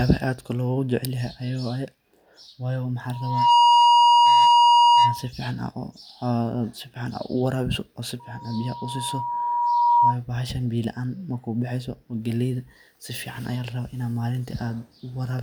aadka lagu jaceelyhay waayo waxan rabah Ina sufacan u warabisoh, oo sufican biyaha u sesoh waayo bahashan biya laan makubaxeeysoh kaleyda sifcan Aya la rabah in malinti AA u warabisoh,